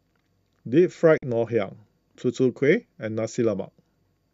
Deep Fried Ngoh Hiang Tutu Kueh and Nasi Lemak